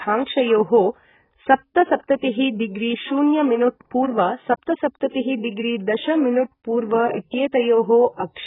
रेखांशयोः सप्तसप्ततिः डिग्री शून्य मिनुट पूर्व सप्तसप्ततिःडिग्री दश मिनुट पूर्व इत्येतयोः